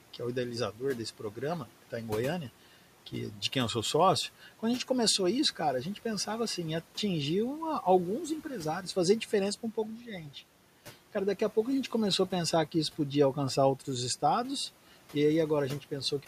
que é o idealizador desse programa, que está em Goiânia, que, de quem eu sou sócio, quando a gente começou isso, cara, a gente pensava assim, atingir alguns empresários, fazer diferença para um pouco de gente. Cara, daqui a pouco a gente começou a pensar que isso podia alcançar outros estados, e aí agora a gente pensou que